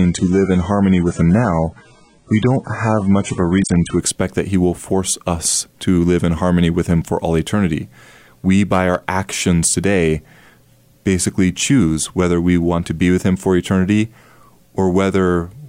to live in harmony with him now, we don't have much of a reason to expect that he will force us to live in harmony with him for all eternity. We, by our actions today, basically choose whether we want to be with him for eternity or whether